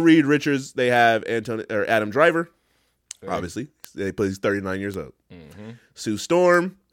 Reed Richards, they have Anton or Adam Driver, obviously. They plays 39 years old. Mm-hmm. Sue Storm,